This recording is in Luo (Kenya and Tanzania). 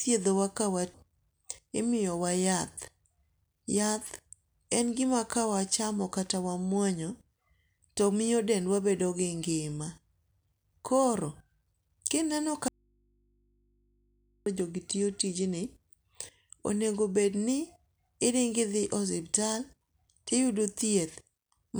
Ithiedhowa imiyowa yath. Yath en gima ka wachamo kata wamuonyo to miyo dendwa bedo gi ngima. Koro, kineno jogi tiyo tijni onego bed ni iringi dhi osiptal tiyuodo thieth